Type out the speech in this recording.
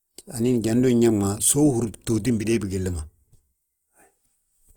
Anín jandu unyeŋma so uhúti btooti bidée bigilli ma.